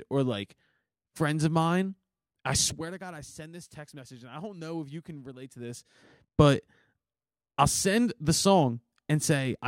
or like friends of mine, I swear to God, I send this text message, and I don't know if you can relate to this, but I'll send the song and say, I